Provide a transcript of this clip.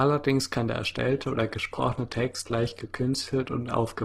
Allerdings kann der erstellte oder gesprochene Text leicht gekünstelt und